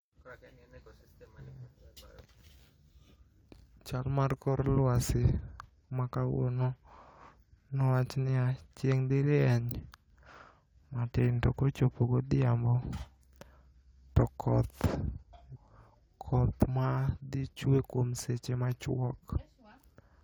Chal mar kor luasi makawuono nowachnia, chieng' dhi rieny matin to kochopo godhiambo to koth dhibedo .Koth ma dhi chue kuom seche machuok.